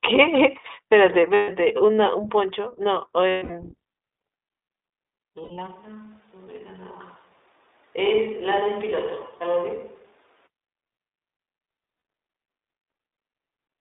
¿Qué? Espérate, espérate. Una, un poncho. No, em, Lana sobre la navaja. Es lana es piloto, algo así.